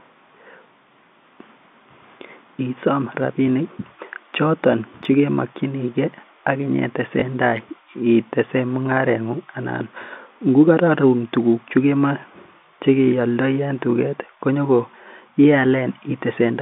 isom rabinik choton che kemakienige itesen mung'aret ng'ung anan ng'u kararun tuguk chekemoe ialdai en tuget